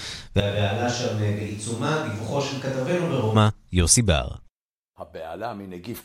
והבהלה שם אה, בעיצומה, דיווחו של כתבנו ברומא, יוסי בר. הבהלה מנגיף